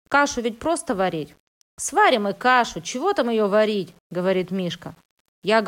Кашу ведь просто варить». «Сварим и кашу. Чего там ее варить?» — говорит Мишка. Я